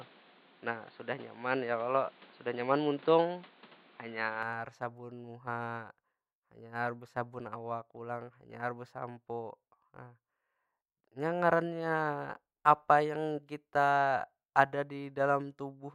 Nah sudah nyaman ya kalo? Sudah nyaman muntung, hanyar sabun muha. Hanyar besabun awak pulang, hanyar besampo, nah. Nya ngarannya apa yang kita, ada di dalam tubuh